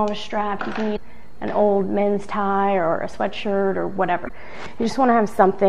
have a strap, you can an old men's tie or a sweatshirt or whatever. You just want to have something